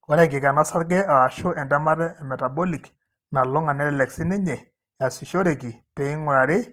Ore enkikena osarge o/ashu entemata emetabolic nalulung'a nelelek siininye easishoreki peing'urari